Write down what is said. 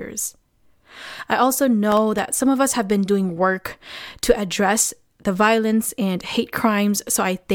years. I also know that some of us have been doing work to address the violence and hate crimes, so I